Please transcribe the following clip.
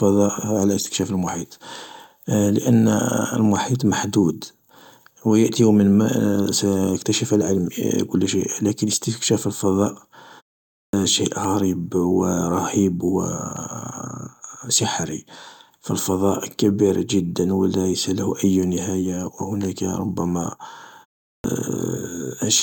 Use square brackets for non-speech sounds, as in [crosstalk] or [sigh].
الفضاء على استكشاف المحيط، [hesitation] لان المحيط محدود، و يأتي يوم ما [hesitation] سيكتشف العلم [hesitation] كل شيء. لكن استكشاف الفضاء، شيء غريب و رهيب و [hesitation] سحري، فالفضاء كبير جدا و ليس له اي نهاية، و هناك ربما [hesitation]